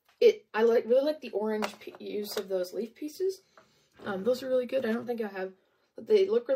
it I like really like the orange use of those leaf pieces. Um, those are really good. I don't think I have. They look really